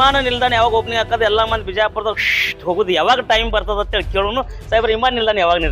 ವಿಮಾನ ನಿಲ್ದಾಣ ಯಾವಾಗ ಓಪನಿಂಗ್ ಆಗ್ತದೆ ಎಲ್ಲ ಮಂದಿ ಬಿಜಾಪುರದ ಹೋಗುದು ಯಾವಾಗ ಟೈಮ್ ಬರ್ತದ ಹೇಳಿ ಕೇಳೋನು ಸಾಹೇಬ್ರ ವಿಮಾನ ನಿಲ್ದಾಣ ಯಾವಾಗ